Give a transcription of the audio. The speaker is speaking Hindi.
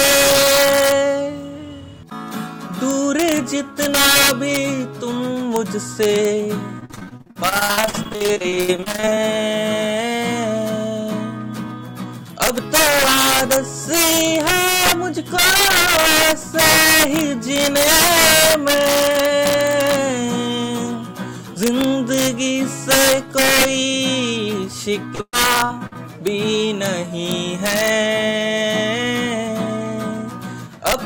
दूर जितना भी तुम मुझसे पास तेरे मैं अब तो आदत है मुझको ऐसे ही जीने में जिंदगी से कोई शिकबा भी नहीं है अब